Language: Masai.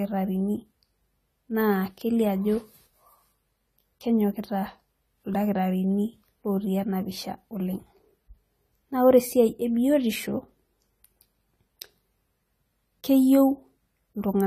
olkitarini naa, kelio ajo kenyokita ildakitarini otii ena pisha oleng. naa ore esiai ebiotisho, keyieu iltunganak